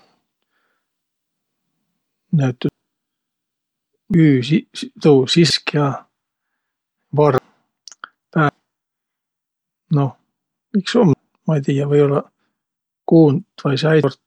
Näütüses, üü si- sis- tuu sisask ja varblanõ Noh, iks um Ma ei tiiäq, või-ollaq kuunt vai säidsend sorti